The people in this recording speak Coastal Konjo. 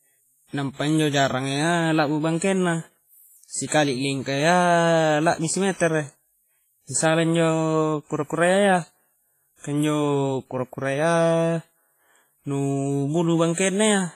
nampa injo jarangnga iya lakbu bangkeng na sikali lingka iyya lakbi simetere, sisala injo kura-kura iyaya ka injo kura-kurayya nu budu bangkengna iyaaa,